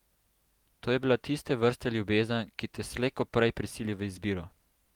To je bila tiste vrste ljubezen, ki te slej ko prej prisili v izbiro.